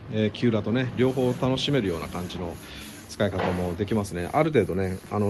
えー、木浦とね両方楽しめるような感じの使い方もできますねある程度ねあの